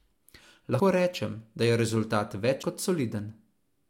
Lahko rečem, da je rezultat več kot soliden.